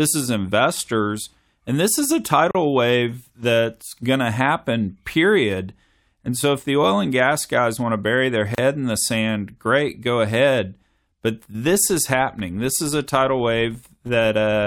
this is investors, and this is a tidal wave that's going to happen, period. And so, if the oil and gas guys want to bury their head in the sand, great, go ahead. But this is happening. This is a tidal wave that uh,